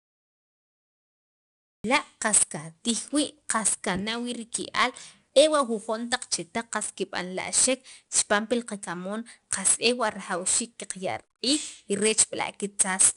chila' qas katij wii' qas kana' wii' rike'aal ewa' jujon taq chetaq qas kib'anla'xek chipaam pil qakamoon qas ewa' rajawxiik qaqya' riq'iij y reech b'la' kitzatza